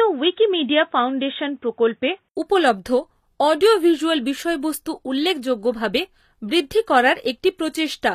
Wikimedia Foundation প্রকল্পে উপলব্ধ audio visual বিষয়বস্তু উল্লেখযোগ্যভাবে বৃদ্ধি করার একটি প্রচেষ্টা।